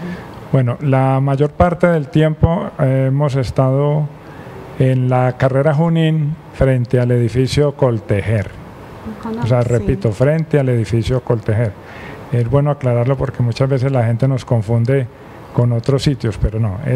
bueno, la mayor parte del tiempo eh, hemos estado en la carrera Junín frente al edificio Coltejer. O sea, repito, frente al edificio Coltejer. Es bueno aclararlo porque muchas veces la gente nos confunde con otros sitios, pero no, es